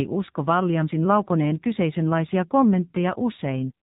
usko Valliamsin laukoneen kyseisenlaisia kommentteja usein.